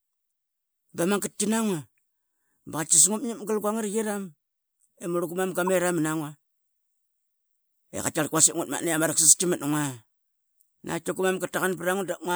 ba ma gatki na ngua. Qa tkias ngu ngiap gal gua ngariqiram i mur gumam qa meram ma na ngua l qatkiaqar quasik iama raqasasqi mat ngua. Naqatki gu mam qa taqan pra ngua dap